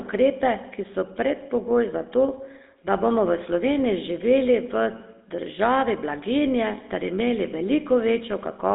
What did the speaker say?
ukrepe, ki so predpogoj za to, da bomo v Sloveniji živeli v državi blaginje ter imeli veliko večjo